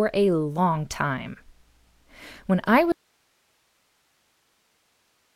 a long time. When I was